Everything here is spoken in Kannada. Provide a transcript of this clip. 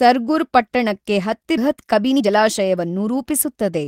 ಸರ್ಗುರ್ ಪಟ್ಟಣಕ್ಕೆ ಹತ್ತಿರದಲ್ಲಿ ಬೃಹತ್ ಕಬಿನಿ ಜಲಾಶಯವನ್ನು ರೂಪಿಸುತ್ತದೆ.